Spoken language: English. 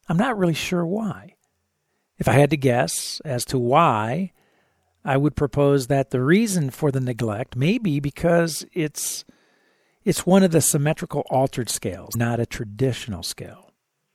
I'm not really sure why. If I had to guess as to why, I would propose that the reason for the neglect may be because it's it's one of the symmetrical altered scales not a traditional scale.